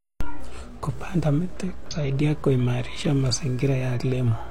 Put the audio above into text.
Kupanda miti kusaidia kuimarisha mazingira ya kilimo.